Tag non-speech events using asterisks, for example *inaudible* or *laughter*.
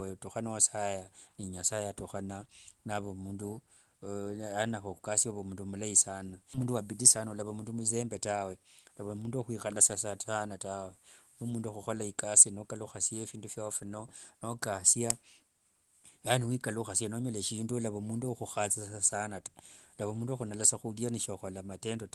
otukha nosaya, ne nasaye atukhana nava mundu *hesitation* akhukasia nova mundu mulai sana. mundu wa bidii sana, walava mundu muzembe tawe. Walava sa mundu wa khwikhala sa sana tawe. Ove mundu wokhukhola ikasi nokalukhasia phindu fwao vino nokasia. Yani, niwikalukhasia, nonyola sindu solava mundu wokhukhatha sana ta. Walava mundu eokhunsla khulia nisokhola matendo